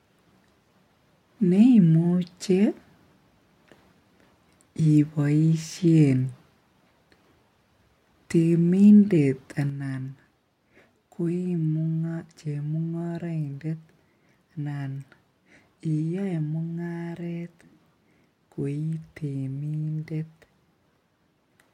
neimuch ibaisien temindet Anan che mung'araindet. Iyae mung'aret koi temindet